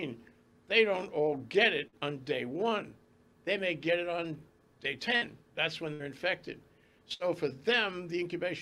They don't all get it on day one. They may get it on day 10. That's when they're infected. So for them, the incubation